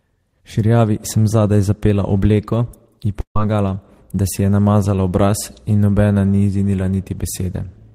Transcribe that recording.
Širjavi sem zadaj zapela obleko, ji pomagala, da si je namazala obraz, in nobena ni zinila niti besede.